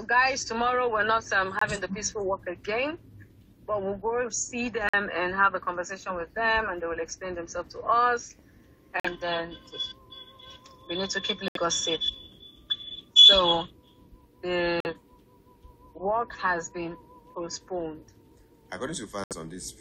guys, tomorrow we're not um, having the peaceful walk again but we'll go see them and have a conversation with them, and they will explain themselves to us, and then we need to keep Lagos safe. So the work has been postponed. According to fans on this